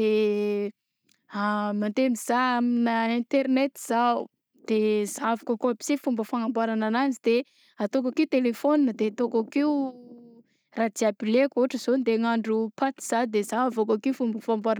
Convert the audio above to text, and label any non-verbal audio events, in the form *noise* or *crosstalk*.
de a *hesitation* mandeha mizaha amin'ny internety zaho de zahaviko akao aby sy fomba fagnamboarana anazy de ataoko ake telephone de ataoko akeo raha jiaby ilaiko ôhatra zao andeha agnandro paty za de zahavao akeo foagnamba famboaragna